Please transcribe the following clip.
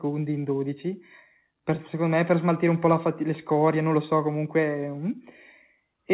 secondi in 12 per, secondo me per smaltire un po' fat- le scorie, non lo so, comunque... Mm. E